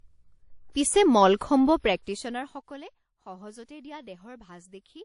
পিছে মলখম্ব প্ৰেক্টিশ্যনাৰসকলে সহজতে দিয়া দেহৰ ভাঁজ দেখি